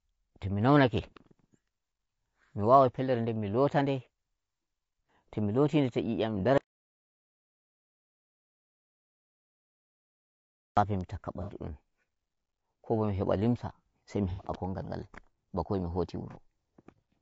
to mi naunake, mi wawai fellere nden mi lota nde, to mi loti nde to yiyam darake, bafe mi takka bandu dum, ko bo mi heba limsa sai mi habba kongal ngal, bako mi hota wuro